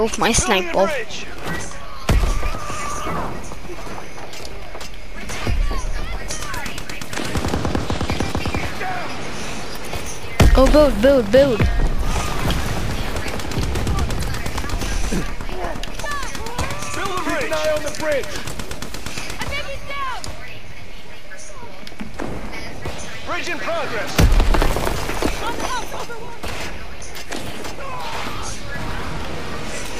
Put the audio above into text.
with my sniper. Oh, build, build, build.